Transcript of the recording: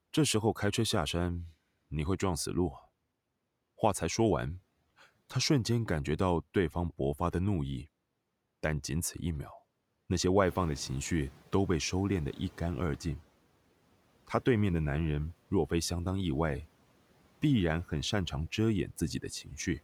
这时候开车下山，你会撞死路。”话才说完。他瞬间感觉到对方勃发的怒意，但仅此一秒，那些外放的情绪都被收敛得一干二净。他对面的男人若非相当意外，必然很擅长遮掩自己的情绪。